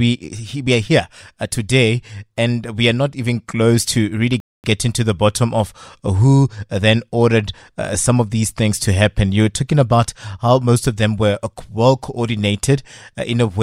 we we are here uh, today, and we are not even close to really getting to the bottom of who then ordered uh, some of these things to happen. You're talking about how most of them were well coordinated in a way